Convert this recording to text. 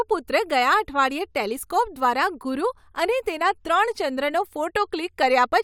પુત્ર ગયા અઠવાડિયે ટેલિસ્કોપ દ્વારા ગુરુ અને તેના ત્રણ ચંદ્રનો ફોટો ક્લિક કર્યા